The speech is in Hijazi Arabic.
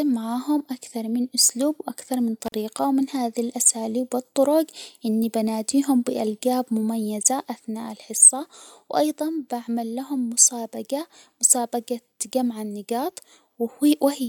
معاهم أكثر من أسلوب وأكثر من طريقة، ومن هذي الأساليب والطرج إني بناديهم بألجاب مميزة أثناء الحصة، وأيضًا بعمل لهم مسابجة، مسابجة جمع النجاط، وهي